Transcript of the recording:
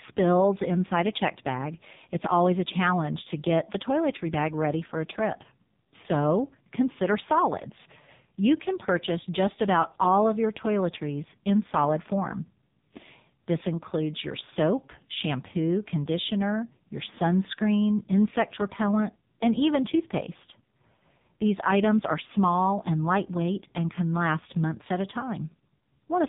spills inside a checked bag, it's always a challenge to get the toiletry bag ready for a trip. So consider solids. You can purchase just about all of your toiletries in solid form. This includes your soap, shampoo, conditioner, your sunscreen, insect repellent, and even toothpaste. These items are small and lightweight and can last months at a time. What a